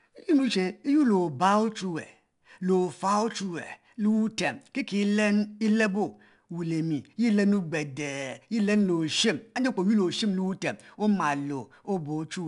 yi nrue che iyuor le obu ochuwue le ofu ochuwue kiki lebo weh le mi lennu gbebe lenu le oshim anje okpoo yuor le oshim